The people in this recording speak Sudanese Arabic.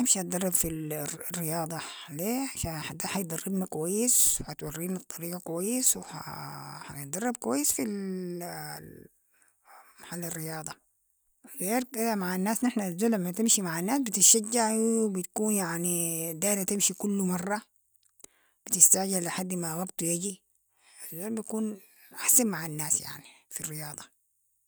امشي اتدرب في الرياضة، لي عشان- حيدربنا كويس و حتورينا الطريقة كويس و حنتدرب كويس في محل الرياضة، غير كدا مع الناس نحن الزول لما تمشي مع الناس بتتشجعي و بتكون يعني دارة تمشي كل مرة، بتستعجلي لحد ما وقتو يجي، الزول بكون أحسن مع الناس يعني في الرياضة.